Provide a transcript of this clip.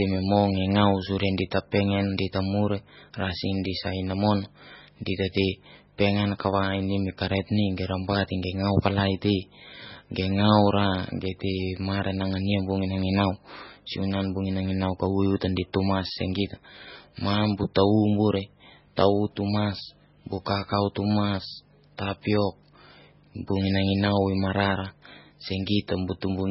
mi mo me ngau suri di ta pengen, di ta muir ra se di sa inamon di ta te pengan va ini mi kerot ni gei ra bat gei ngau kalai te, gei ngau ra gei te mar na ngania bu nginanginau, sivunan bu nginanginau kavu ut di tumas se geit, ma bu tau bure ta- u tumas bu kakau tumas, tapiok bu nginanginau i marar se geit bu tumbu